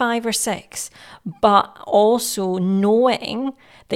five or six, but also knowing that